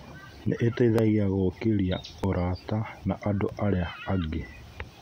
Nĩ iteithagia gũkũria ũrata na andũ arĩa angĩ.